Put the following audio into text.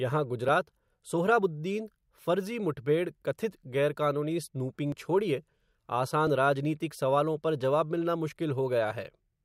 यहाँ गुजरात, सोहराबुद्दीन, फ़र्ज़ी मुठभेड़, कथित ग़ैरकानूनी स्नूपिंग छोड़िए, आसान राजनीतिक सवालों पर जवाब मिलना मुश्किल हो गया है.